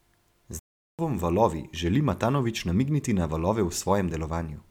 Z naslovom Valovi želi Matanovič namigniti na valove v svojem delovanju.